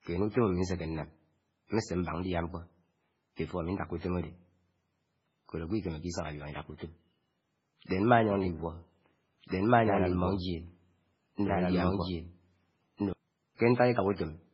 kene utom ami ṉséké ṉnám mɱésé mbák ṉdiá ṇkpọ, ɱbéɱiṣọ, áɱi ṉdáká, útọɱ áde. ṣádéhé ágwo ikéméké isáhá áwiọṇ ídáká utoɱ, ṉyén mɱáyọn ṉligwo̱, ṉṉálád ɱɱoṉ ṉjié, nun, ndia nkpo, ke ntak ikaha u̱tom,